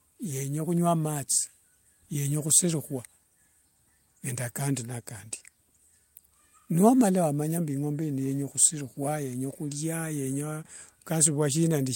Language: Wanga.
yenya hunywa matsi yenya husirihwa nende kandi na kandi nomala wamanya mbu ingombe ino yenya khusiriha yenya khuria yenya khukasivwa sina nde